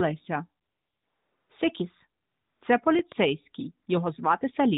Олеся. Секіс. Це поліцейський. Його звати Саліх.